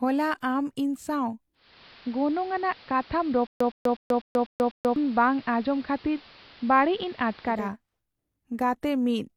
ᱦᱚᱞᱟ ᱟᱢ ᱤᱧ ᱥᱟᱶ ᱜᱚᱱᱚᱝ ᱟᱱᱟᱜ ᱠᱟᱛᱷᱟᱢ ᱨᱚᱯᱚᱲ ᱩᱱ ᱵᱟᱝ ᱟᱸᱡᱚᱢ ᱠᱷᱟᱹᱛᱤᱨ ᱵᱟᱹᱲᱤᱡ ᱤᱧ ᱟᱴᱠᱟᱨ ᱮᱫᱟ ᱾ (ᱜᱟᱛᱮ 1)